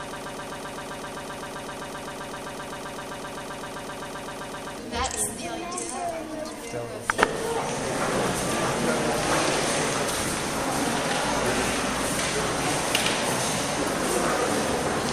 that's the idea.